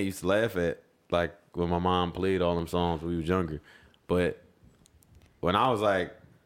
used to laugh at, like when my mom played all them songs when we was younger. But when I was like